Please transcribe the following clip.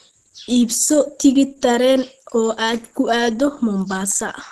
I iibso tigidh tareen oo aad ku aado mombasa